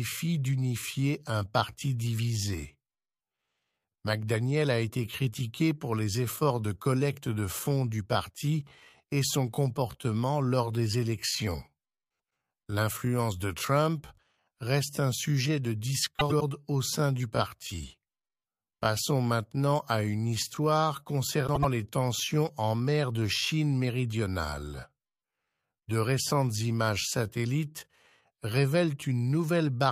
défi d'unifier un parti divisé. McDaniel a été critiqué pour les efforts de collecte de fonds du parti et son comportement lors des élections. L'influence de Trump reste un sujet de discorde au sein du parti. Passons maintenant à une histoire concernant les tensions en mer de Chine méridionale. De récentes images satellites révèlent une nouvelle